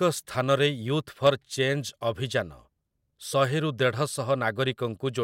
ସ୍ଥାନରେ 'youth for change' ଅଭିଯାନ ଶହେରୁ ଦେଢ଼ଶହ ନାଗରିକଙ୍କୁ